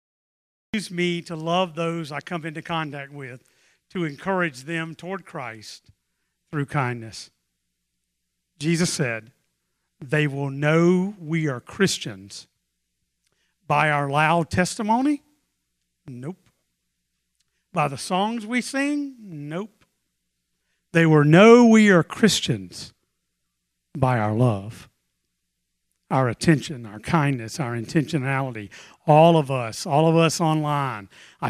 use me to love those I come into contact with, to encourage them toward Christ through kindness. Jesus said, They will know we are Christians by our loud testimony? Nope. By the songs we sing? Nope. They were, no, we are Christians by our love, our attention, our kindness, our intentionality. All of us, all of us online, I